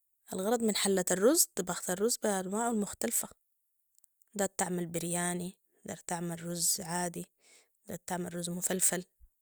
الغرض من حلة الرز تباخة الرز بأنواعه المختلفة داير تعمل برياني داير تعمل رز عادي داير تعمل رز مفلفل